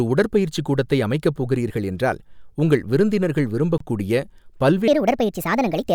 உடற்பயிற்சிக் கூடத்தை அமைக்கப் போகிறீர்கள் என்றால், உங்கள் விருந்தினர்கள் விரும்பக்கூடிய பல்வேறு உடற்பயிற்சி சாதனங்களைத்